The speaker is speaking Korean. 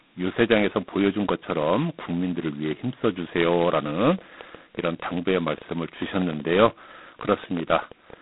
유세장에서 보여준 것처럼 국민들을 위해 힘써 주세요라는 이런 당부의 말씀을 주셨는데요. 그렇습니다.